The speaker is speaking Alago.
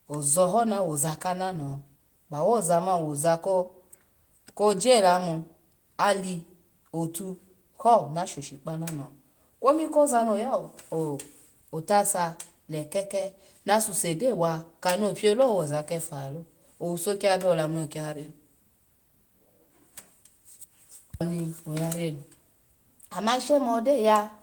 Ozaho na woza kananoho, bawe ozama woza koselabo ali, otuho nashoshi kpa nanoho, kwomi koza noya hoho tase lekeke na suse gyo wa kano pio wi owo za kefu lalo, owuso kiya dawo ola mi no ki yara ni ni okiya rani ama ashe ma gyo ya